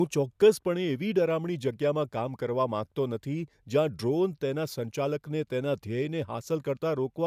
હું ચોક્કસપણે એવી ડરામણી જગ્યામાં કામ કરવા માંગતો નથી જ્યાં ડ્રોન તેના સંચાલકને તેના ધ્યેયને હાંસલ કરતા રોકવા